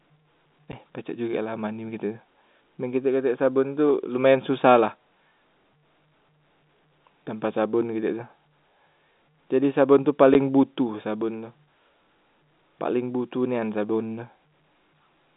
eh pacak jugek la aman juge kite, men kite katek sabon tu lumayan susah la, tanpa sabon kitek tu, jadi sabon tu paleng butuh sabon tu paleng butuh nian sabon tu.